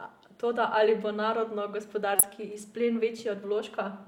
Toda, ali bo narodnogospodarski izplen večji od vložka?